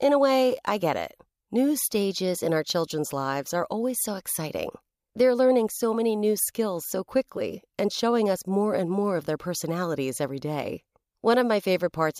In a way, I get it. New stages in our children's lives are always so exciting. They're learning so many new skills so quickly and showing us more and more of their personalities every day. One of my favorite parts